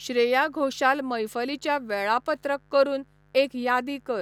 श्रेया घोशाल मैफलीच्या वेळापत्रक करून एक यादी कर